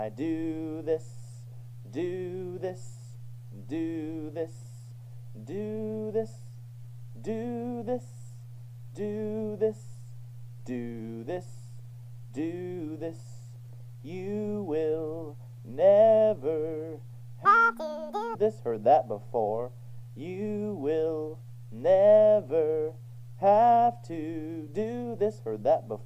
I do this, do this, do this, do this, do this, do this, do this, do this. You will this heard that before. You will never have to do this or that